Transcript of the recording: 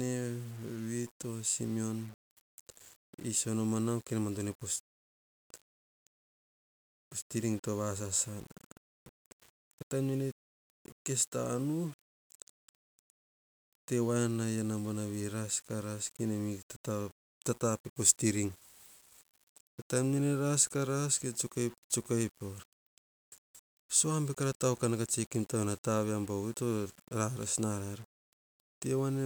vito simeon iso noma nao kene mado ei po strin to ya sasa na taim nene kes tanu tevoa navi na iana buanavi ras ka ras, kene mi tata pip o strin. Taim nene raskaras kene tsoe kai pior sua abe kara tao okanu tse kim tave nao, taba viabau vi to rasras ra rara, tevoa vine